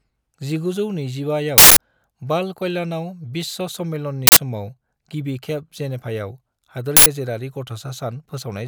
1925 आव बाल कल्याणआव विश्व सम्मेलननि समाव गिबि खेब जेनेभाआव हादोरगेजेरारि गथ'सा सान फोसावनाय